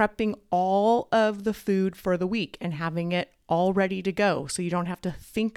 prepping all of the food for the week and having it all ready to go so you don't have to think